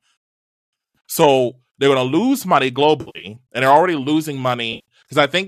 So they're going to lose money globally, and they're already losing money because I think